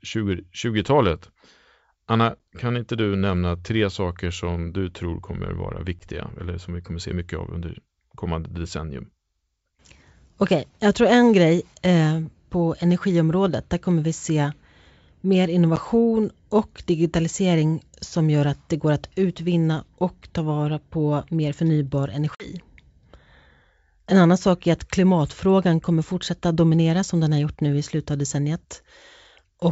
2020-talet. Anna, kan inte du nämna tre saker som du tror kommer vara viktiga eller som vi kommer se mycket av under kommande decennium? Okej, okay, jag tror en grej eh, på energiområdet, där kommer vi se mer innovation och digitalisering som gör att det går att utvinna och ta vara på mer förnybar energi. En annan sak är att klimatfrågan kommer fortsätta dominera som den har gjort nu i slutet av decenniet.